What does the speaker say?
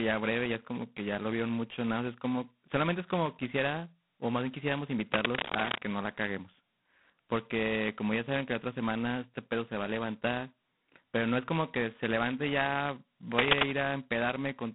ya breve, ya es como que ya lo vieron mucho, nada, es como, solamente es como quisiera, o más bien quisiéramos invitarlos a que no la caguemos. Porque como ya saben que la otra semana este pedo se va a levantar. Pero no es como que se levante ya, voy a ir a empedarme con